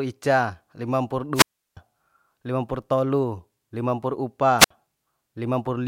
ica lima mpur lima mpur tolu lima mpur upa lima mpur